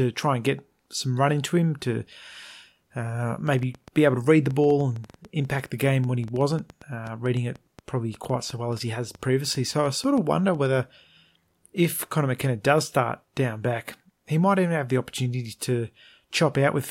to try and get some running to him to uh, maybe be able to read the ball and impact the game when he wasn't uh, reading it probably quite so well as he has previously. So I sort of wonder whether if Connor McKenna does start down back, he might even have the opportunity to chop out with